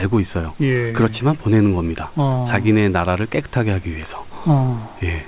알고 있어요. 예. 그렇지만 보내는 겁니다. 어. 자기네 나라를 깨끗하게 하기 위해서. 어. 예.